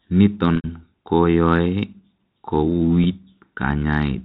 niton koyoe kowuuit kanyaet